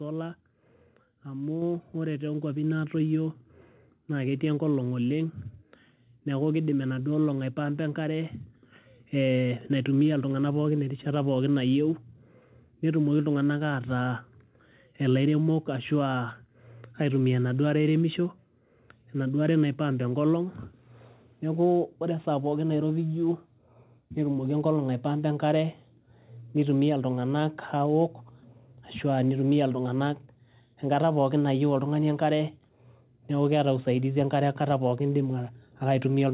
solar amu ore tonkuapi natoyio naa ketii enkolong oleng neeku kidim enaduo olong aipampa enkare eh naitumia iltung'anak pookin erishata pookin nayieu netumoki iltung'anak ataa elairemok ashua aitumia enaduo are airemisho enaduo are nae pump enkolong neeku ore esaa pookin nairowuaju netumoki enkolong aepampa enkare nitumia iltung'anak awok ashua nitumia iltung'anak enkata pookin nayieu oltung'ani enkare neku keeta usaidizi enkare enkata pookin indim ake aitumia